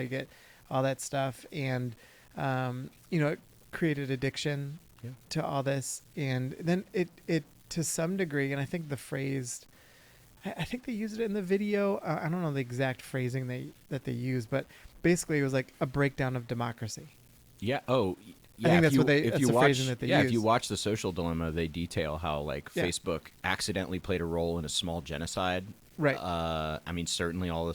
how you get all that stuff. And, um, you know, it created addiction yeah. to all this, and then it it to some degree, and I think the phrase. I think they used it in the video. Uh, I don't know the exact phrasing they that they used, but basically it was like a breakdown of democracy. Yeah. Oh, yeah. I think that's you, what they. If you watch, yeah, use. if you watch the Social Dilemma, they detail how like yeah. Facebook accidentally played a role in a small genocide. Right. Uh, I mean, certainly all the